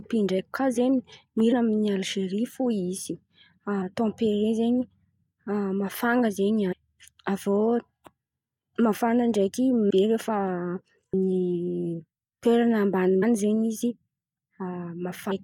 Etopy ndreky kà zen̈y mirana amin'ny Alizery fo izy tapere zen̈y mafana zen̈y Avô mafana ndreky be rehefa amin'ny toerana ambanimbany zen̈y izy mafana ndreky